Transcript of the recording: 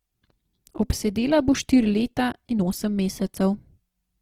Odsedela bo štiri leta in osem mesecev.